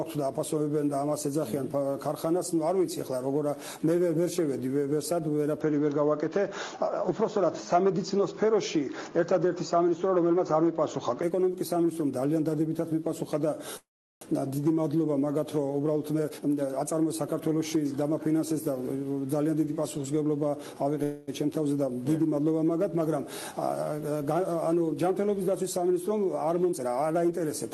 და აფასოვებენ და ამას ეძახიან ქარხანას ნუ არ ვიცი ახლა როგორ მე ვერ შევედი ვერ სად ვერაფერი ვერ გავაკეთე. უпроსტოდ სამედიცინო სფეროში ერთადერთი სამინისტრო რომელმაც არ მიპასუხა, ეკონომიკის სამინისტრომ ძალიან დადებითად მიპასუხა და დიდი მადლობა მაგათ რომ უბრალოდ მე აწარმო საქართველოსში დამაფინანსეს და ძალიან დიდი პასუხისგებლობა ავიღე ჩემ თავზე და დიდი მადლობა მაგათ, მაგრამ ანუ ჯანმრთელობის დაცვის სამინისტრომ არ მომწერა, არა ინტერესებს,